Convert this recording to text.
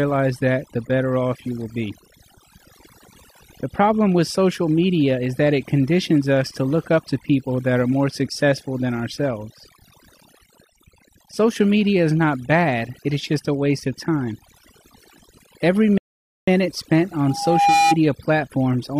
realize that, the better off you will be. The problem with social media is that it conditions us to look up to people that are more successful than ourselves. Social media is not bad, it is just a waste of time. Every minute spent on social media platforms